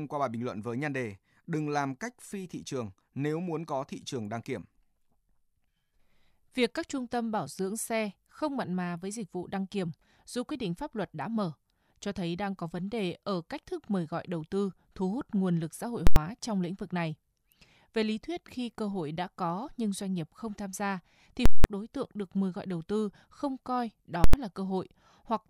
qua bài bình luận với nhan đề Đừng làm cách phi thị trường nếu muốn có thị trường đăng kiểm. Việc các trung tâm bảo dưỡng xe không mặn mà với dịch vụ đăng kiểm dù quy định pháp luật đã mở, cho thấy đang có vấn đề ở cách thức mời gọi đầu tư, thu hút nguồn lực xã hội hóa trong lĩnh vực này. Về lý thuyết khi cơ hội đã có nhưng doanh nghiệp không tham gia thì đối tượng được mời gọi đầu tư không coi đó là cơ hội, hoặc